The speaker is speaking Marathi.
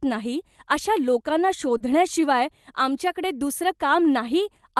नाही अशा लोकांना शोधण्याशिवाय आमच्याकडे दुसरं काम नाही